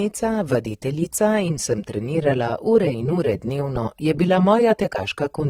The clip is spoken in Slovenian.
vaditeljica in sem trenirala ure in ure dnevno, je bila moja tekaška